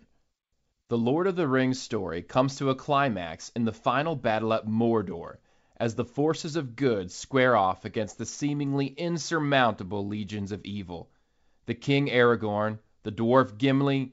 The Lord of the Rings story comes to a climax in the final battle at Mordor as the forces of good square off against the seemingly insurmountable legions of evil. The King Aragorn, the dwarf Gimli,